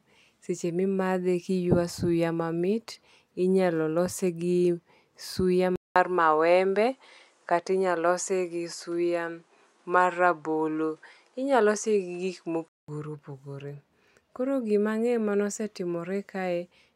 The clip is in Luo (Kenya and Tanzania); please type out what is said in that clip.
seche mimadhe kiywa suya mamit. Inyalo lose gi suya mar mawembe kata inya lose gi suya mar rabolo. Inyalose gi gik mopogore opogore. Koro gimang'eyo mane osetimore kae